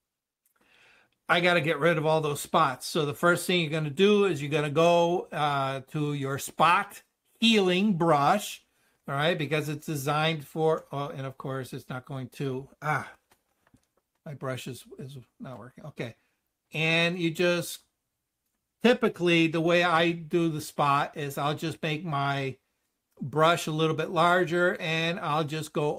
I got to get rid of all those spots. So the first thing you're going to do is you're going to go uh, to your spot healing brush, all right, because it's designed for, oh, and of course it's not going to, ah, my brush is, is not working. Okay. And you just, typically the way I do the spot is I'll just make my brush a little bit larger and I'll just go